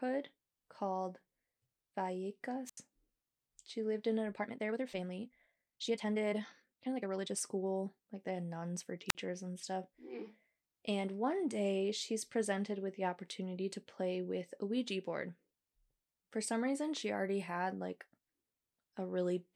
called Vallecas. She lived in an apartment there with her family. She attended kind of like a religious school, like they had nuns for teachers and stuff. Mm. And one day she's presented with the opportunity to play with a Ouija board. For some reason, she already had like a really